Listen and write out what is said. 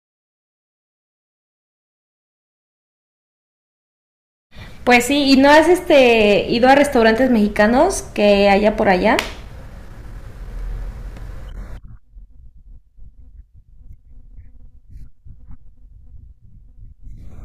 Pues sí, ¿y no has este ido a restaurantes mexicanos que haya por allá?